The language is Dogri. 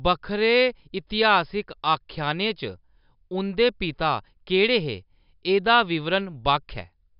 बक्खरे इतिहासिक आख्यानें च, उंʼदे पिता केह्‌‌ड़े हे, एह्‌‌‌दा विवरण बक्ख ऐ।